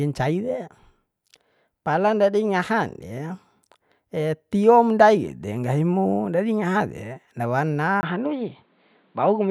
ncai de pala ndadi ngahan de tiom ndaik de nggahi mu dadi ngaha de na warna hanu si bau kombi